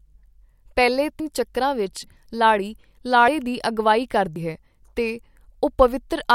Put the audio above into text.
ਪਹਿਲੇ ਤਿੰਨ ਚੱਕਰਾਂ ਵਿੱਚ, ਲਾੜੀ ਲਾੜੇ ਦੀ ਅਗਵਾਈ ਕਰਦੀ ਹੈ ਤੇ ਉਹ ਪਵਿੱਤਰ